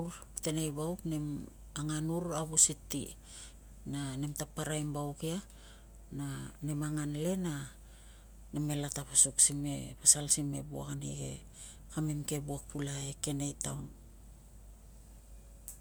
ur teneivauk, nem angan ur avus i ti, na nem ta paraem vauk ia na nem angan le nemela tapasuk sime pasal sime wuak ani kamem ke wuak pulakai eke nei taon.